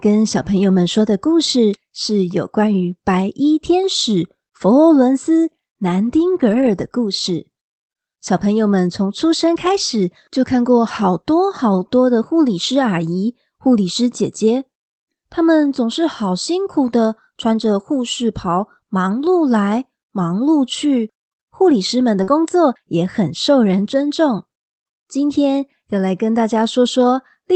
跟小朋友们说的故事是有关于白衣天使佛罗伦斯南丁格尔的故事。小朋友们从出生开始就看过好多好多的护理师阿姨、护理师姐姐，他们总是好辛苦的穿着护士袍忙碌来忙碌去。护理师们的工作也很受人尊重。今天。要来跟大家说说历